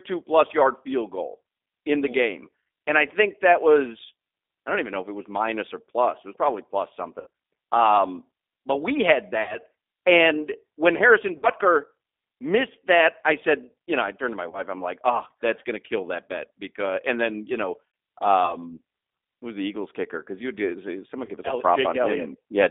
plus yard field goal in the mm game and i think that was i don't even know if it was minus or plus it was probably plus something um but we had that and when harrison butker missed that i said you know i turned to my wife i'm like oh that's gonna kill that bet because and then you know um who's the Eagles kicker? Because you did someone give us a prop Jake on Elliott. him. Yeah,